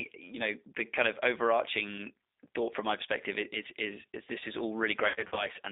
you know, the kind of overarching thought from my perspective is is is this is all really great advice and